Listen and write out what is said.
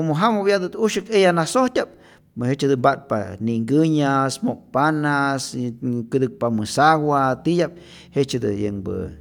como jamopyatät usyäk eya nasojtya'p jejtzyetä mpa'tpa ninhkänyas, mo'kpanas, yy nn- kätäkpamä sawa tityap jejtzyetä yänhpä